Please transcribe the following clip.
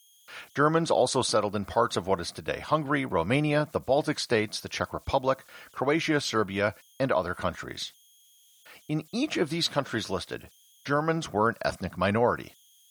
Germans also settled in parts of what is today Hungary, Romania, the Baltic states, the Czech Republic, Croatia, Serbia, and other countries. In each of these countries listed, Germans were an ethnic minority.